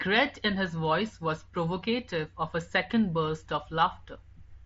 regret in his voice was provocative of a second burst of laughter.